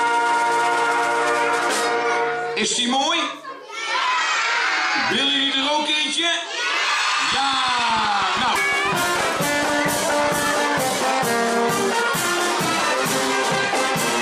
Is die mooi? Willen jullie er ook eentje? Ja!